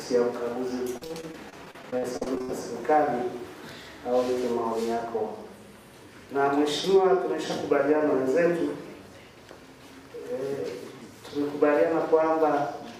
ya ukaguzi mkuu na hesabu za serikali aweke maoni yako. Na Mheshimiwa, tumeshakubaliana wenzetu, e, tumekubaliana kwamba